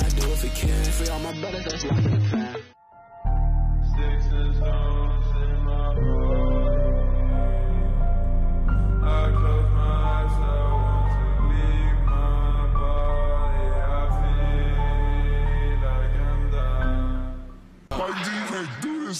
I do it for kin. Free all my brothers that's locked in the pen. Why do you can't do this